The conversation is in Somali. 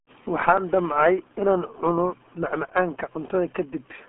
Waxaan damcay inaan cuno macmacaan cuntada ka dib.